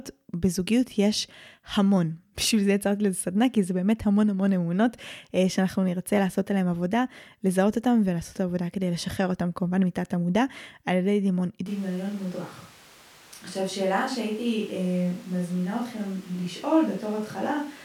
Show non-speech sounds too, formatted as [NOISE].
בזוגיות יש המון. [LAUGHS] בשביל זה יצרתי לזה סדנה, כי זה באמת המון המון אמונות אה, שאנחנו נרצה לעשות עליהן עבודה, לזהות אותן ולעשות עבודה כדי לשחרר אותן כמובן מתת המודע, על ידי דמיון, דמיון מודרך. עכשיו, שאלה שהייתי אה, מזמינה אתכם לשאול בתור התחלה,